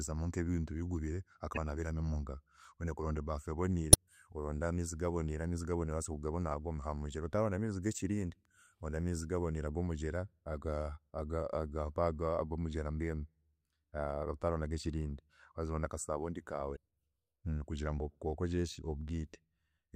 ebintu bigubire okaba wanaabiramu omungaro, oyine kuronda ebaafu eboniire, oronde amaizi gaboniire agomugyera aga- agampaha agomugyera mbwenu otabona agekirindi, waheza oronde akasabuuni kaawe kugira ngu obukooko obwiite,